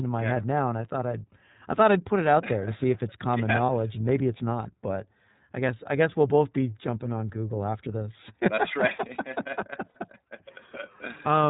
into my yeah. head now and I thought I'd I thought I'd put it out there to see if it's common knowledge and maybe it's not, but I guess I guess we'll both be jumping on Google after this. That's right. um